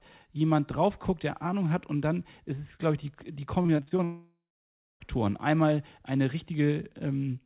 jemand drauf guckt, der Ahnung hat und dann ist es, glaube ich, die, die Kombination Faktoren. Einmal eine richtige ähm,